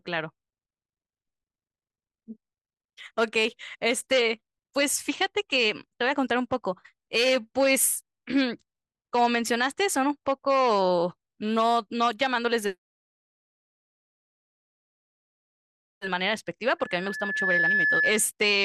claro. Ok, este, pues fíjate que te voy a contar un poco. Eh, pues, como mencionaste, son un poco, no, no llamándoles de manera despectiva, porque a mí me gusta mucho ver el anime y todo. Este,